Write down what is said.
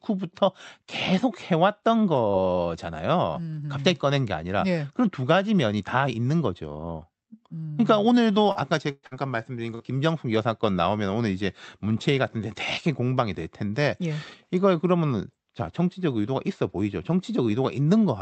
직후부터 계속 해왔던 거잖아요. 음흠. 갑자기 꺼낸 게 아니라 예. 그럼 두 가지 면이 다 있는 거죠. 음. 그러니까 오늘도 아까 제가 잠깐 말씀드린 거 김정숙 여사건 나오면 오늘 이제 문체위 같은 데 되게 공방이 될 텐데 예. 이걸 그러면 자, 정치적 의도가 있어 보이죠. 정치적 의도가 있는